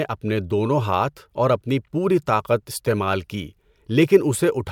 اپنے دونوں ہاتھ اور اپنی پوری طاقت استعمال کی لیکن اسے